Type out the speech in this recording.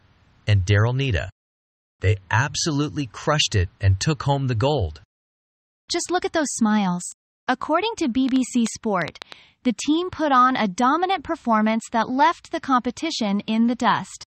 and Daryll Neita. They absolutely crushed it and took home the gold. Just look at those smiles. According to BBC Sport, the team put on a dominant performance that left the competition in the dust.